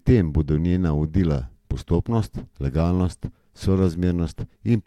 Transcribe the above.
tem bodo njena vodila postopnost, legalnost, sorazmernost in